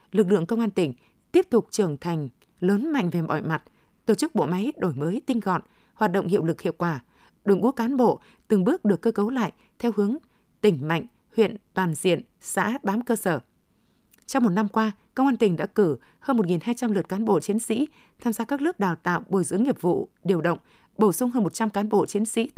lực lượng công an tỉnh tiếp tục trưởng thành, lớn mạnh về mọi mặt, tổ chức bộ máy đổi mới tinh gọn, hoạt động hiệu lực hiệu quả, đội ngũ cán bộ từng bước được cơ cấu lại theo hướng tỉnh mạnh, huyện toàn diện, xã bám cơ sở – trong một năm qua, Công an tỉnh đã cử hơn 1.200 lượt cán bộ chiến sĩ tham gia các lớp đào tạo bồi dưỡng nghiệp vụ, điều động, bổ sung hơn 100 cán bộ chiến sĩ